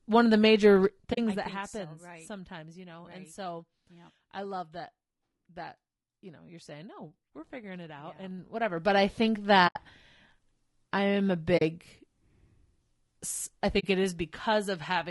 one of the major things I that happens so, right. sometimes, you know. Right. And so I love that that you know, you're saying, "No, we're figuring it out yeah. and whatever." But I think that I am a big I think it is because of having